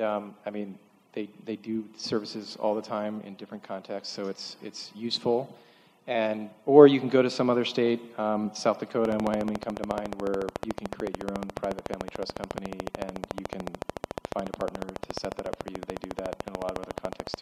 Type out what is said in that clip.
um, I mean, they, they do services all the time in different contexts, so it's, it's useful and or you can go to some other state, um, South Dakota and Wyoming come to mind, where you can create your own private family trust company and you can find a partner to set that up for you. They do that in a lot of other contexts